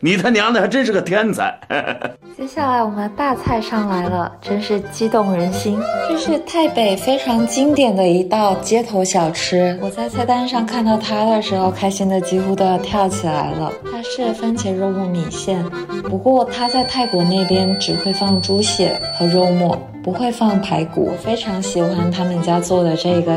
你他娘的还真是个天才！接下来我们的大菜上来了，真是激动人心。这是泰北非常经典的一道街头小吃。我在菜单上看到它的时候，开心的几乎都要跳起来了。它是番茄肉末米线，不过它在泰国那边只会放猪血和肉末。不会放排骨，非常喜欢他们家做的这个